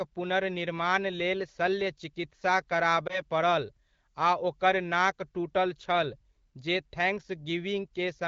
पुनर्निर्माण लेल शल्य चिकित्सा कराबय पड़ल आ ओकर नाक टूटल छल जे थैंक्सगिविंग के